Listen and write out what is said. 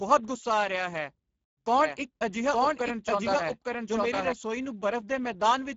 ਬਹੁਤ ਗੁੱਸਾ ਆ ਰਿਹਾ ਹੈ, ਕੌਣ ਇੱਕ ਅਜਿਹਾ ਉਪਕਰਣ ਚਾਹੁੰਦਾ ਹੈ ਜੋ ਮੇਰੀ ਰਸੋਈ ਨੂੰ ਬਰਫ਼ ਦੇ ਮੈਦਾਨ ਵਿੱਚ